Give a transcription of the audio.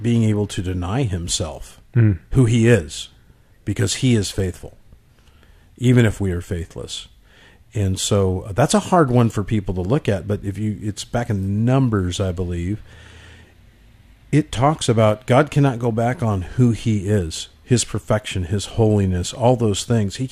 being able to deny himself, mm. who he is because he is faithful, even if we are faithless. And so uh, that's a hard one for people to look at. But if you, it's back in Numbers, I believe, it talks about God cannot go back on who he is, his perfection, his holiness, all those things. He